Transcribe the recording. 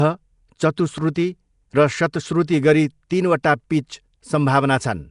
चतुश्रुति र शतश्रुति गरी तिनवटा पिच सम्भावना छन्।